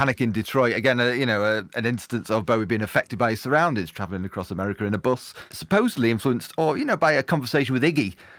"Panic in Detroit." Again, uh, you know, uh, an instance of Bowie being affected by his surroundings, travelling across America in a bus, supposedly influenced, or you know, by a conversation with Iggy